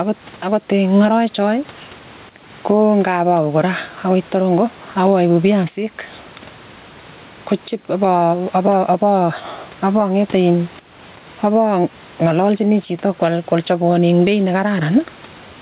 akot akot ii ng'ororechoe, ko ng'ap awe kora akoi torongo, awaipu piasik, kochip, ipa apa- apa- apaa apangeteiin apaang'alalchini chito kwal kwalchopwo ing' beit ne kararan